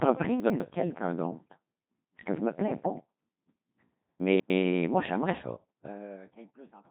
l'entreprise de quelqu'un d'autre. Ce que je ne me plains pas. Mais moi, j'aimerais ça, euh, qu'il y ait plus